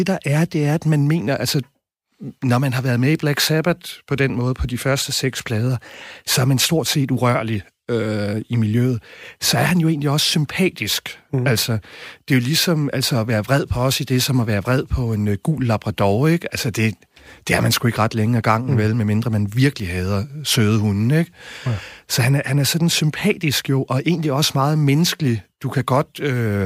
der er, det er, at man mener, altså når man har været med i Black Sabbath på den måde på de første seks plader, så er man stort set urørlig øh, i miljøet, så er han jo egentlig også sympatisk. Mm. Altså, det er jo ligesom altså, at være vred på os i det, som at være vred på en øh, gul labrador, ikke? Altså, det, det er man sgu ikke ret længe af gangen, mm. vel, medmindre man virkelig hader søde hunde, ikke? Mm. Så han er, han er sådan sympatisk jo, og egentlig også meget menneskelig. Du kan godt... Øh,